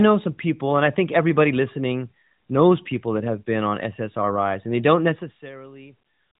know some people, and I think everybody listening knows people that have been on SSRIs, and they don't necessarily.